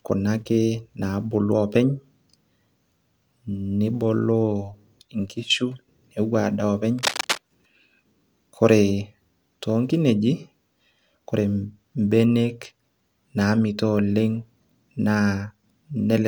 kuna ake naaabulu oepeny. niboloo nikishu nepuo adaa openy. ore ineji naa inele